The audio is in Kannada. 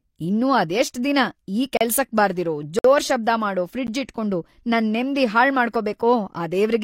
ಇನ್ನೂ ಅದೆಷ್ಟ್‌ ದಿನ ಈ ಕೆಲ್ಸಕ್‌ ಬಾರ್ದಿರೋ, ಜೋರ್‌ ಶಬ್ದ ಮಾಡೋ ಫ್ರಿಡ್ಜ್‌ ಇಟ್ಕೊಂಡು ನನ್‌ ನೆಮ್ದಿ ಹಾಳ್ಮಾಡ್ಕೋಬೇಕೋ ಆ ದೇವ್ರಿಗೇ